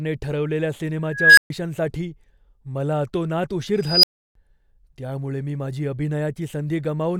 ठरवलेल्या सिनेमाच्या ऑडिशनसाठी मला अतोनात उशीर त्यामुळे मी माझी अभिनयाची संधी गमावून